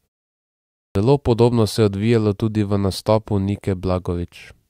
Zelo podobno se je odvijalo tudi v nastopu Nike Blagovič.